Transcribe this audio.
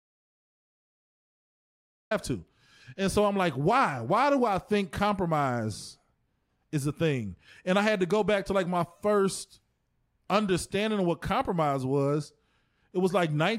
have to. And so I'm like, why? Why do I think compromise is a thing? And I had to go back to like my first understanding of what compromise was. It was like